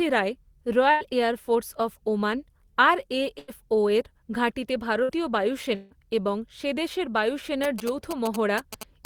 মাসিরায়, royal air force of Oman, আর.এ.এফ.ওর ঘাঁটিতে ভারতীয় বায়ুসেনা এবং সে দেশের বায়ুসেনার যৌথ মহড়া,